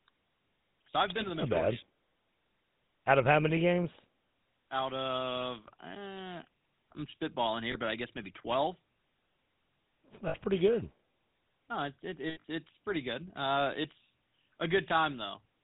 So I've been That's to the majority. Out of how many games? Out of, eh, I'm spitballing here, but I guess maybe 12. That's pretty good. No, it, it, it's it's pretty good. Uh, it's a good time though.